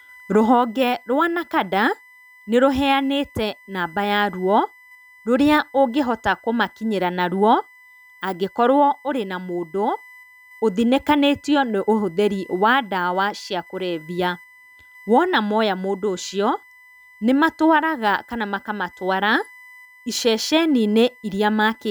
Rũhonge rwa NACADA nĩ rũheanĩte namba ya ruo rũrĩa ũngĩhota kũmakinyĩra naruo. Angĩkorwo ũrĩ na mũndũ ũthinĩkanĩtio ni ũhũthĩri wa ndawa cia kũrebia. Wona moya mũndũ ũcio, nĩ matwaraga kana makamatwara ceceni-inĩ iria makĩte.